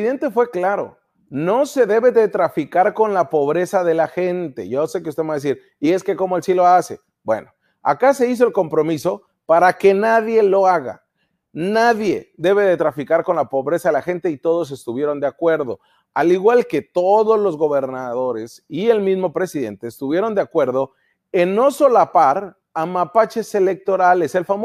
fue claro, no se debe de traficar con la pobreza de la gente. Yo sé que usted me va a decir, y es que cómo el sí lo hace. Bueno, acá se hizo el compromiso para que nadie lo haga. Nadie debe de traficar con la pobreza de la gente y todos estuvieron de acuerdo. Al igual que todos los gobernadores y el mismo presidente estuvieron de acuerdo en no solapar a mapaches electorales, el famoso